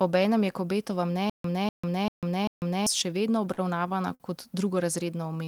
Obenem je Kobetova mnenja, še vedno obravnavana kot drugorazredna